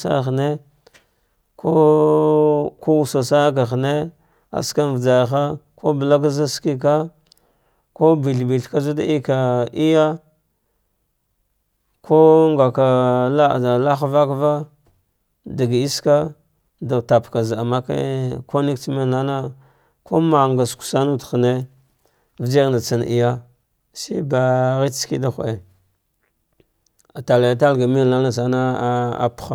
tantsan hane koo ko wusa sanaka mene askan vajarha ki ba ka zashika ka bets bets va zude le va eh yak u ngaka la ah lahava da eye saka daghe zaah make kunetse melmeenana, kumangusuksame hone vijirna tsomeya sni baghe tsa swida ghude ak telllate tal ga malna nn a phaha,